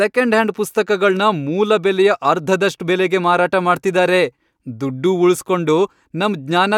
Second hand ಪುಸ್ತಕಗಳ್ನ ಮೂಲ ಬೆಲೆಯ ಅರ್ಧದಷ್ಟ್ ಬೆಲೆಗೆ ಮಾರಾಟ ಮಾಡ್ತಿದಾರೆ. ದುಡ್ಡೂ ಉಳ್ಸ್ಕೊಂಡು, ನಮ್ ಜ್ಞಾನದ್